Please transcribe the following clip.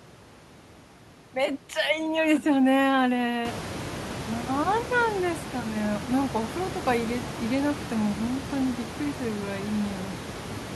めっちゃいい匂いですよね、あれ。なんなんですかね。なんかお風呂とか入れ、入れなくても本当にびっくりするぐらいいい匂いがする。